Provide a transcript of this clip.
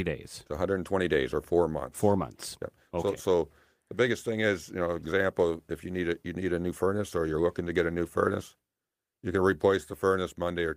days. So 120 days or four months. Four months. Yep. Okay. So, so the biggest thing is, you know, example, if you need a you need a new furnace or you're looking to get a new furnace, you can replace the furnace Monday or